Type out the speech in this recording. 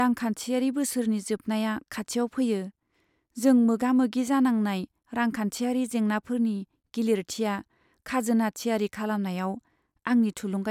रांखान्थियारि बोसोरनि जोबनाया खाथियाव फैयो, जों मोगामोगि जानांनाय रांखान्थियारि जेंनाफोरनि गिलिरथिया खाजोना थियारि खालामनायाव आंनि थुलुंगायाव